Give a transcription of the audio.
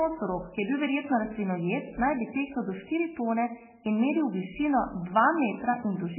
nosorog, ki je bil verjetno rastlinojed, naj bi tehtal do štiri tone in meril v višino dva metra in v